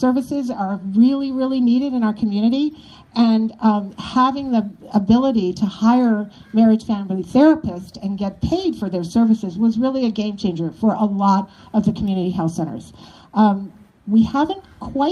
services are really, really needed in our community. And um, having the ability to hire marriage family therapists and get paid for their services was really a game changer for a lot of the community health centers. Um, we haven't quite